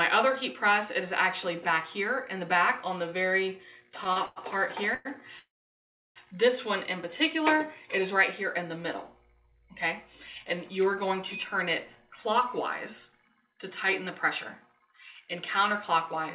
my other heat press, it is actually back here in the back on the very top part here. This one in particular, it is right here in the middle, okay? And you are going to turn it clockwise to tighten the pressure and counterclockwise